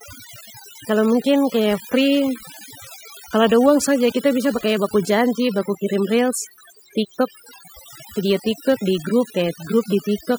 kalo mungkin kaya free, kalo ada uang saja kita biasa pakai baku janji baku kirim reels tiktok, video tiktok di grup kaya grup di tiktok